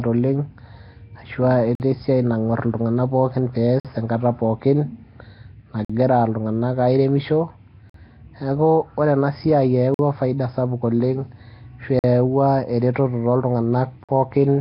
oleng', ashua etaa esiai nang'war iltung'anak pookin peas enkata pookin nagira iltung'anak airemisho . Niaku ore ena siai eyawua faida sapuk oleng' ashu eyawua ereteto to ltung'anak pookin